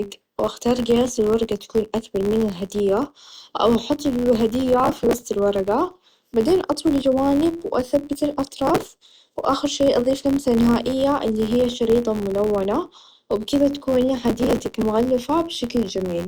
و أختار قيس الورقه تكون أثبل من الهديه أو أحط الهديه في وسط الورقه بعدين أطوي الچوانب و أثبت الأطراف و آخر شئ أظيف لمسه نهائيه إلي هى الشريطه الملونه و بكذا تكون هديتك مغلفه بشكل چميل.